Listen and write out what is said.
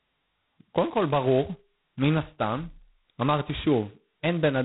קודם כל ברור, מן הסתם, אמרתי שוב, אין בן